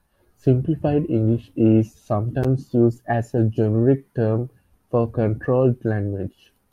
"Simplified English" is sometimes used as a generic term for a controlled language.